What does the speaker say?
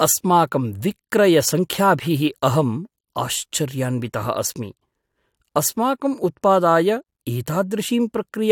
अस्माकं विक्रयसङ्ख्याभिः अहम् आश्चर्यान्वितः अस्मि, अस्माकम् उत्पादाय एतादृशीं प्रतिक्रियां